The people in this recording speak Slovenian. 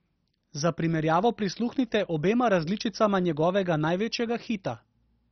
Za primerjavo prisluhnite obema različicama njegovega največjega hita!